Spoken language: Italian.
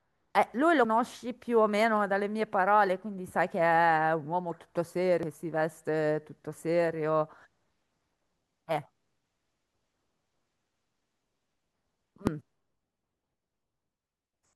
eh, lui lo conosci più o meno dalle mie parole, quindi sai che è un uomo tutto serio, che si veste tutto serio. Eh, mm.